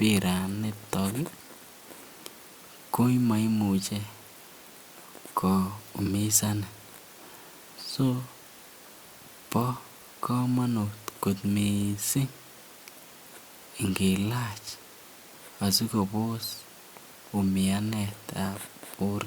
imbiranitok ko moimuche koumisani, so bokomonut kot mising ingilach asikobos umianetab borto,